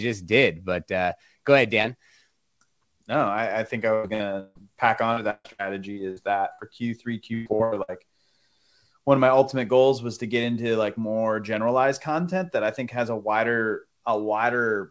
just did. But uh, go ahead, Dan. No, I, I think I was gonna pack onto that strategy is that for Q3, Q4, like one of my ultimate goals was to get into like more generalized content that I think has a wider a wider